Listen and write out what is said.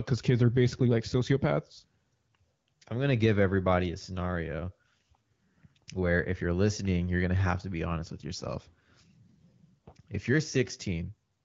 uh, kids are basically like sociopaths i'm gonna give everybody a scenario where if you're listening you're gonna have to be honest with yourself if you're 16